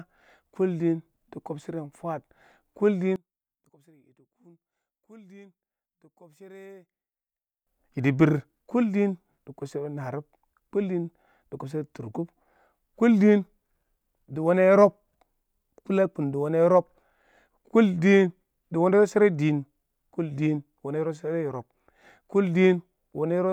kʊl dɪɪn dɪ ksb sheran yidi kʊn kʊl dɪɪn dɪ kib shɛrɛ yidi biir kʊl dɪɪn dɪ kib shara harin, kʊl dɪɪn dɪ ksb shara tʊrkʊb kʊl dɪɪn dɪ wena yɪrɪb kʊl dɪɪn dɪ wana yɪrɪb shɪdo dɪɪn, kʊl dɪɪn dɪ wene yɪrɪb shɪdo yɪrɪb kʊl dɪɪn dɪ wanɛ yɪrɪb